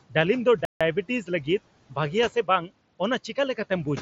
ᱰᱟᱞᱤᱢ ᱫᱚ ᱰᱟᱭᱟᱵᱮᱴᱤᱥ ᱞᱟᱹᱜᱤᱫ ᱵᱷᱟᱜᱮᱭᱟ ᱥᱮ ᱵᱟᱝ ᱚᱱᱟ ᱪᱮᱠᱟ ᱞᱮᱠᱟᱛᱮᱢ ᱵᱩᱡᱷᱼᱟ